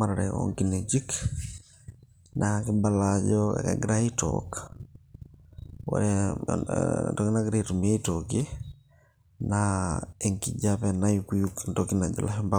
eramatare oonkinejik naa kibala ajo egiray aitook wore entoki nagiray aitumia aitookie naa enkijape nayukuyuk entoki najo ilashumba